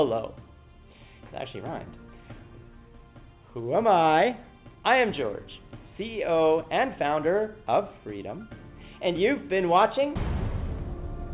below. It actually rhymed. Who am I? I am George, CEO and founder of Freedom. And you've been watching